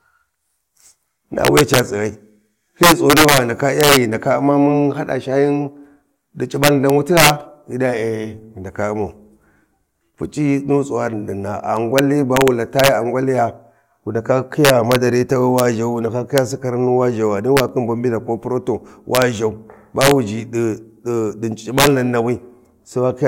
Na wuya ca tsighai hyi tsiwuni va ghu ndaka umma mun hada shayin di c’balandan wuti gha ghi di ya eh ghi ndaka ummau wa puc’I nu tsuwari dindinna angwali ba wu latayi a ngwaliya wu ndaka khiya sikarin wa zhau Ghani wa khin bonvita ko puranto wa zhau ba wu zhi di c’balandiwi sai wa khiya